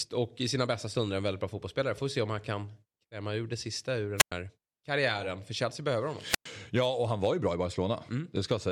och i sina bästa stunder en väldigt bra fotbollsspelare. Får vi se om han kan klämma ur det sista ur den här karriären. För Chelsea behöver honom. Ja, och han var ju bra i Barcelona. Mm. Det ska